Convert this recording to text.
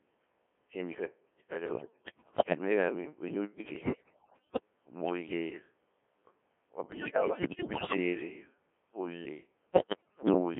amem kueni otigheel m'origheel ohle edien di oseere ku m'ohle